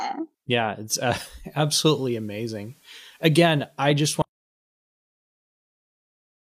Yeah, it's uh, absolutely amazing. Again, I just want and